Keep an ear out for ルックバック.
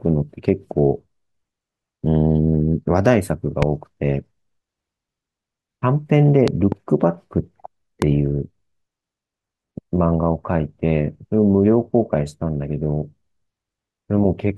くのって結構、うーん、話題作が多くて、短編でルックバックっていう漫画を書いて、それを無料公開したんだけど、それも結